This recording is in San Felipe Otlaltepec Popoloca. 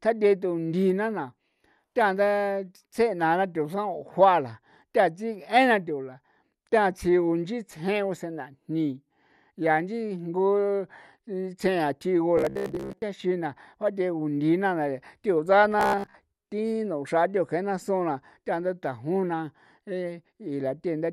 kja thathundi na na chan tsjee naa thu saon juauara tatsienra thu la thatsiu'u inchin tsjen usenajni yaa nchinjgu tsjean thi gu la thingathexin na bathe'e gundi na na thiutsaa na thi na'u xrathe na ke'e na suna thean tandajuna irathee ntha